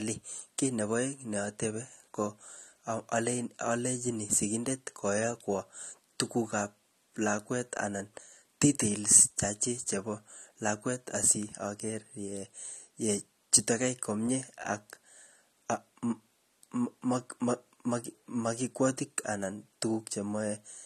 Kit nebo aeng ne atebe ko alenjini sigindet koyokwo tuguk ap lakwet anan details chachik chebo lakwet asiyager yechutege komyee ak um makikwotik anan tuguk chemoche